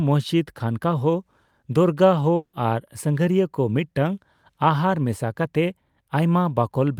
ᱢᱚᱥᱡᱤᱛ, ᱠᱷᱟᱱᱠᱟᱦᱚ, ᱫᱚᱨᱜᱟᱦᱚ ᱟᱨ ᱥᱟᱸᱜᱷᱟᱨᱤᱭᱟᱹ ᱠᱚ ᱢᱤᱫᱴᱟᱝ ᱟᱦᱟᱨ ᱢᱮᱥᱟ ᱠᱟᱛᱮᱜ ᱟᱭᱢᱟ ᱵᱟᱠᱳᱞ